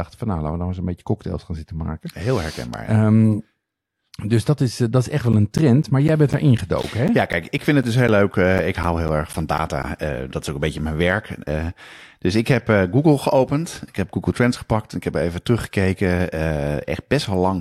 dachten van nou, laten we dan eens een beetje cocktails gaan zitten maken. Heel herkenbaar. Ehm, dus dat is, dat is echt wel een trend, maar jij bent daar ingedoken, hè? Ja, kijk, ik vind het dus heel leuk. ik hou heel erg van data. dat is ook een beetje mijn werk. Dus ik heb eh, Google geopend. Ik heb Google Trends gepakt. En ik heb even teruggekeken. Uh, echt best wel lang